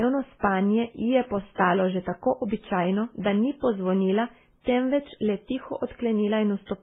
spanje ji je postalo že tako običajno, da ni pozvonila, temveč le tiho odklenila in